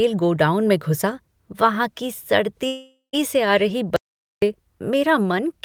godown में घुसा वहां की सड़ती से आ रही से मेरा मन